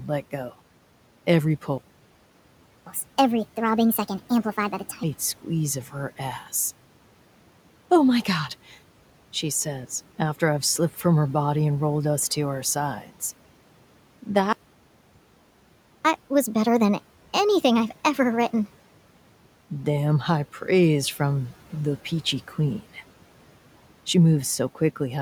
let go every pulse, every throbbing second amplified by the tight squeeze of her ass. Oh my God, she says after I've slipped from her body and rolled us to our sides. That was better than anything I've ever written. Damn high praise from the Peachy Queen. She moves so quickly, have